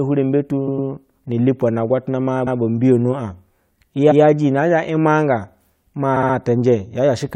ehwurembe tu niilipwe na agwatana maa bo mbiyano i yajɛ iyi na ee zhe imaggaga maa ate njɛ yaa zha shɛ